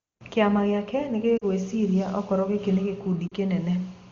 "Kiama giake nigigwiciria okorwo giki ni gikundi kinene.